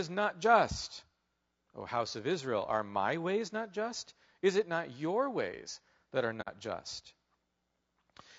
is not just. O house of Israel, are my ways not just? Is it not your ways that are not just?